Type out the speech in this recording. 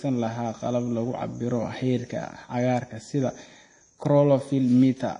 lahaa qalab lagu cabbiro xiriirka cagaarka sida chlorophyll meter